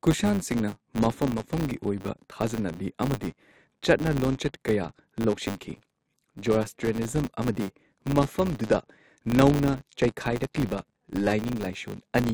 ꯀꯨꯁꯥꯟꯁꯤꯡꯅ ꯃꯐꯝ ꯃꯐꯝꯒꯤ ꯑꯣꯏꯕ ꯊꯥꯖꯅꯕꯤ ꯑꯃꯗꯤ ꯆꯠꯅ ꯂꯣꯟꯆꯠ ꯀꯌꯥ ꯂꯧꯁꯤꯟꯈꯤ꯫ ꯖꯣꯔꯣꯁꯇ꯭ꯔꯤꯌꯥꯅꯤꯖꯝ ꯑꯃꯗꯤ ꯃꯐꯝꯗꯨꯗ ꯅꯧꯅ ꯆꯩꯈꯥꯢꯔꯛꯂꯤꯕ ꯂꯥꯏꯅꯤꯡ ꯂꯥꯏꯁꯣꯟ ꯑꯅꯤ,